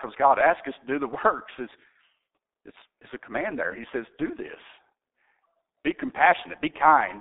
because God asked us to do the works. It's, it's, it's a command there. He says, do this. Be compassionate, be kind,